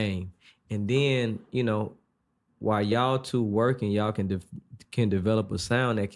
game, and then you know while y'all two working, y'all can de- can develop a sound that